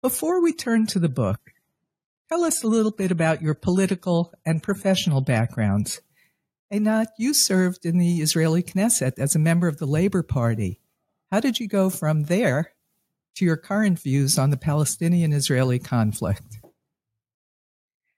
Before we turn to the book, Tell us a little bit about your political and professional backgrounds. Einat, you served in the Israeli Knesset as a member of the Labor Party. How did you go from there to your current views on the Palestinian Israeli conflict?